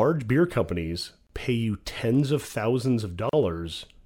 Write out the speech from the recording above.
Large beer companies pay you tens of thousands of dollars